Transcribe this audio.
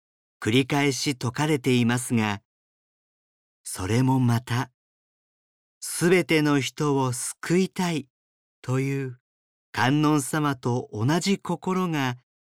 繰り返し説かれていますがそれもまたすべての人を救いたいという観音様と同じ心が